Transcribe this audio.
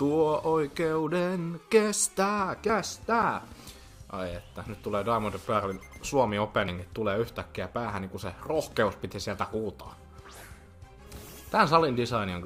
tuo oikeuden kestää, kestää. Ai että, nyt tulee Diamond Pearlin Suomi Openingit niin tulee yhtäkkiä päähän, niin kuin se rohkeus piti sieltä huutaa. Tämän salin design on